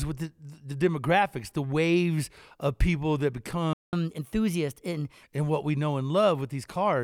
with the, the, demographics, the waves of people that become enthusiasts in in what we know and love with these cars.